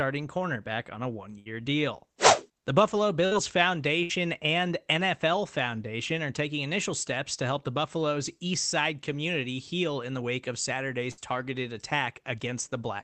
starting cornerback on a one year deal. The Buffalo Bills Foundation and NFL Foundation are taking initial steps to help the Buffalo's East Side community heal in the wake of Saturday's targeted attack against the black